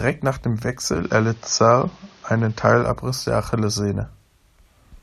Direkt nach dem Wechsel erlitt Sall einen Teilabriss der Achillessehne.